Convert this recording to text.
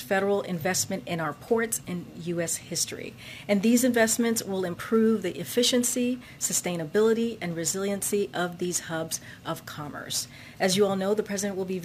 federal investment in our ports in U.S. history. And these investments will improve the efficiency, sustainability, and resiliency of these hubs of commerce. As you all know, the President will be